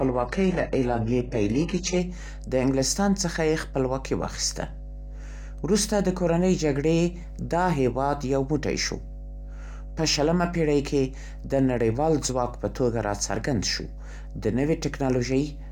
خپلواکۍ له اعلامیې پیلېږي، چې د انګلستان څخه یې خپلواکي واخیسته. وروسته د کورنۍ جګړې دا هېواد یو موټی شو. په شلمه پېړۍ کې د نړیوال ځواک په توګه راڅرګند شو، د نوې تکنالوژۍ،